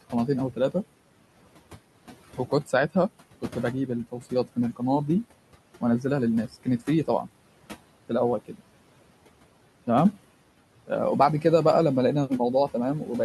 قناتين أو ثلاثة وكنت ساعتها كنت بجيب التوصيات من القنوات دي وأنزلها للناس كانت فري طبعا في الأول كده تمام آه، وبعد كده بقى لما لقينا الموضوع تمام وبقينا